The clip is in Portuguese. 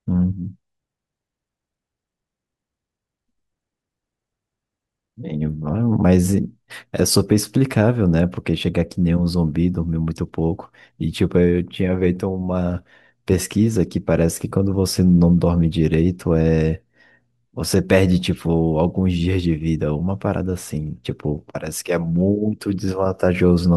uhum. Bem, vai, Mas e- é super explicável, né? Porque chegar que nem um zumbi, dormiu muito pouco. E tipo, eu tinha feito uma pesquisa que parece que quando você não dorme direito, é. Você perde, tipo, alguns dias de vida, uma parada assim. Tipo, parece que é muito desvantajoso não